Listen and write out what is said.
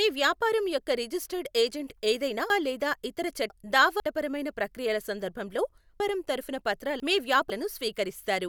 మీ వ్యాపారం యొక్క registered agent ఏదైనా దావా లేదా ఇతర చట్టపరమైన ప్రక్రియల సందర్భంలో మీ వ్యాపారం తరపున పత్రాలను స్వీకరిస్తారు.